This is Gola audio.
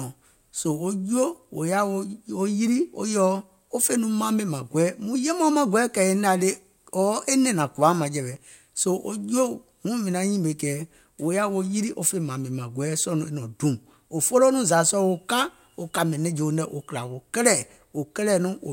nɔ̀ŋ. Wo juò wò yaà wo yilì wo yèɔ wo fè nɔŋ maamè mȧŋ gɔɛɛ, mùŋ yɛmɛ̀uŋ maŋ gɔɛɛ kɛ̀ e nȧi le ɔ̀ɔ̀ e nɛ̀ŋ nȧŋ kùwaùŋ maŋjɛ̀wɛ, soo wo juò wuŋ wò yaȧ wo yilì mìŋ naŋ nyìmè wo fè mȧȧmè mȧŋ gɔɛɛ sɔɔ̀ nɔŋ nɔ̀ŋ dùùm. Wò folo nɔŋ zȧ sɔɔ̀ wo ka wo kȧmè nɛ̀ŋjeuŋ nɛ̀ wo kìlȧ wo kɛɛ̀, wò kɛlɛ̀ nɔŋ wò